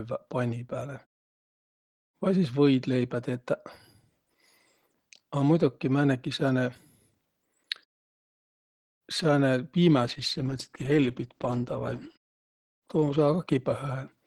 lüvväq panni pääle vai sis võidleibä tetäq. A muidoki määnegi sääne, sääne piimä sisse määntsitki helbit pandaq vai, tuu saa kah kibõhõhe.